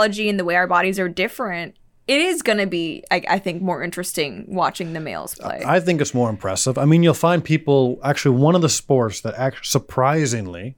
and the way our bodies are different it is going to be, I, I, think, more interesting watching the males play. I think it's more impressive. I mean, you'll find people actually one of the sports that act, surprisingly